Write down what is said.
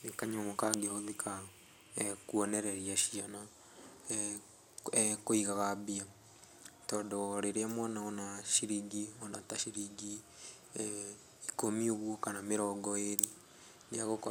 nĩ kanyamũ kangĩhũthĩka kwonereria ciana kũigaga mbia. Tondũ rĩrĩa mwana ona ciringi ona ta ciringi ikũmi ũguo kana mirongo ĩrĩ nĩ agũkorwo